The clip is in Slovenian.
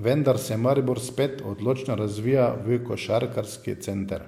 Vendar se Maribor spet odločno razvija v košarkarski center.